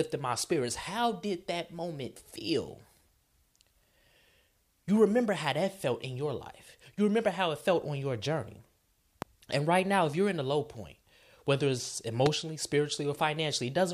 lifted my spirits? How did that moment feel? You remember how that felt in your life. You remember how it felt on your journey. And right now, if you're in a low point, whether it's emotionally, spiritually, or financially, it doesn't